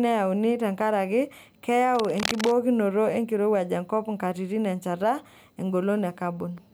neyauni tenkaraki keyau enkibookinoto enkirowuaj enkop nkatitin enchata engolon e kabon.